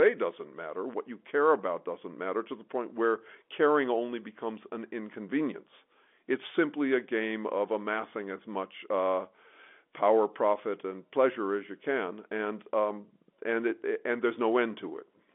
doesn't matter. What you care about doesn't matter to the point where caring only becomes an inconvenience. It's simply a game of amassing as much uh, power, profit, and pleasure as you can, and um, and it and there's no end to it.